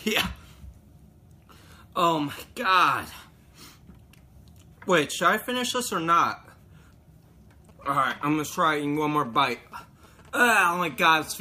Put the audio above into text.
Oh my God. Wait, should I finish this or not? Alright, I'm gonna try eating one more bite. Ah, oh my god, This